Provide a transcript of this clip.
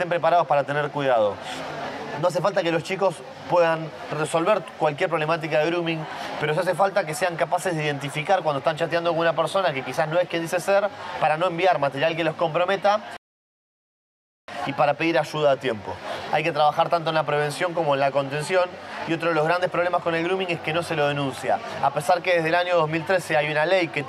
estén preparados para tener cuidado. No hace falta que los chicos puedan resolver cualquier problemática de grooming, pero se hace falta que sean capaces de identificar cuando están chateando con una persona que quizás no es quien dice ser, para no enviar material que los comprometa y para pedir ayuda a tiempo hay que trabajar tanto en la prevención como en la contención. Y otro de los grandes problemas con el grooming es que no se lo denuncia. A pesar que desde el año 2013 hay una ley que